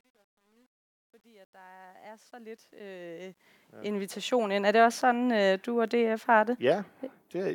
som nu, fordi at der er så lidt øh, ja. invitation ind. Er det også sådan, øh, du og DF har det? Ja, det,